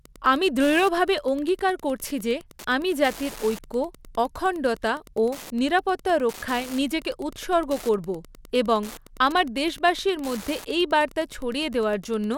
আমি দৃঢ়ভাবে অঙ্গীকার করছি যে আমি জাতির ঐক্য, অখণ্ডতা ও নিরাপত্তা রক্ষায় নিজেকে উৎসর্গ করব এবং আমার দেশবাসীর মধ্যে এই বার্তা ছড়িয়ে দেওয়ার জন্য